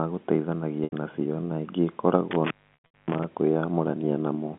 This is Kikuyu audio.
gũteithanagia nacio ingĩ ikoragwo kwĩyamũrania namo.